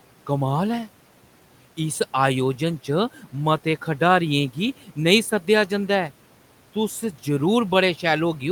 कमाल ऐ! इस आयोजन च मते खढारियें गी नेईं सद्देआ जंदा ऐ। तुस जरूर बड़े शैल होगेओ!